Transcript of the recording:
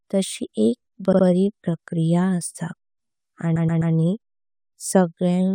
तशी एक बरी प्रक्रिया आसां। आणि सगळ्यांक